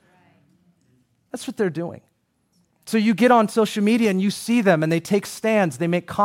That's what they're doing. So you get on social media and you see them and they take stands, they make